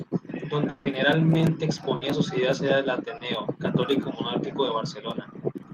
Donde generalmente exponía sus ideas era al Ateneo católico-monárquico de Barcelona.